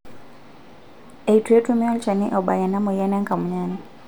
eitu etumi olnchani obak ena moyian enkamunyani